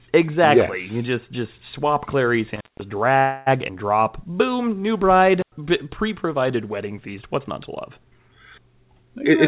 Exactly. Yes. You just just swap Clary's hand. just drag and drop. Boom, new bride, pre-provided wedding feast. What's not to love? Exactly.